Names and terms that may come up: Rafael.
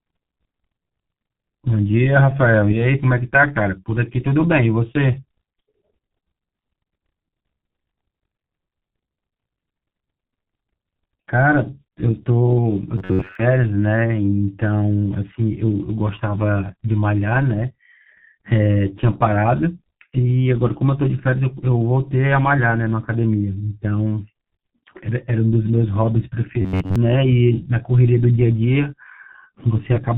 Bom dia, Rafael. E aí, como é que tá, cara? Por aqui tudo bem. E você? Cara, eu tô, eu tô de férias, né? Então, assim, eu, eu gostava de malhar, né? É, tinha parado. E agora, como eu tô de férias, eu, eu voltei a malhar, né, na academia. Então, era, era um dos meus hobbies preferidos, né? E na correria do dia a dia, você acaba